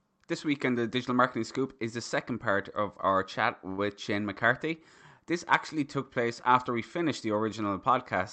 This week the Digital Marketing Scoop is the second part of our chat with Shane McCarthy. This actually took place after we finished the original podcast.